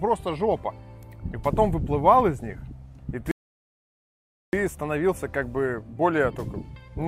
просто жопа и потом выплывал из них, и ты становился как бы более только